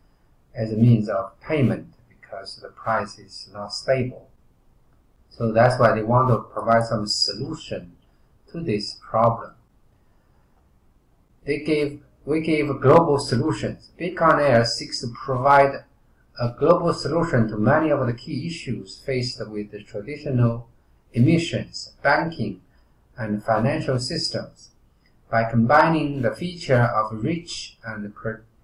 as a means of payment because the price is not stable. So that's why they want to provide some solution to this problem. They gave we gave global solutions. Bitcoin Air seeks to provide a global solution to many of the key issues faced with the traditional emissions, banking, and financial systems. By combining the feature of rich and